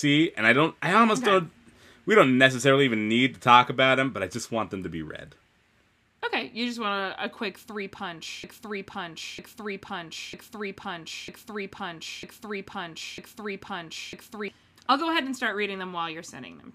see, and I don't. I almost okay. don't. We don't necessarily even need to talk about them, but I just want them to be read. Okay, you just want a, a quick three punch, I'll go ahead and start reading them while you're sending them